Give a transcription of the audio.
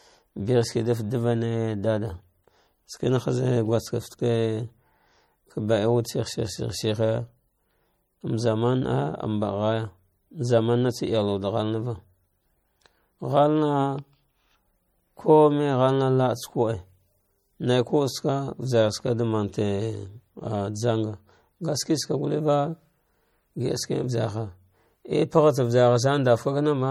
bershike ɗalta ɗavva ga ɗaɗa shikine haghez guskete ke ka baa wuda shih shih shehne, am zana naa am bacla ghaya, mba zanana tsa mba wude iyawava ghaya kumge ghaha la cusa vude, naivude tsaka vajartsa ɗa manta ah jamga ngashisaka gulle va giɗa shium vajarha ie parghatsa vajar ha sana ndavkakama,